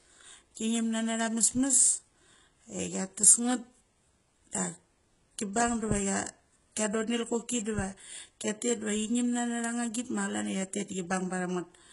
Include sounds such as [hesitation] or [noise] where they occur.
masmas cha kia tes nget [hesitation] chadonel koki deva thetet deva nani atha git ma chlan chra. Cha tet da chi bang pathem nget.